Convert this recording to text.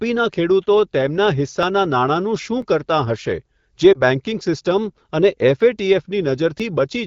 પોપીનાં ખેડૂતો તેમના હિસ્સાનાં નાણાંનું શું કરતાં હશે, જે બેંકિંગ સિસ્ટમ અને એફ.એ.ટી.એફ.ની નજરથી બચી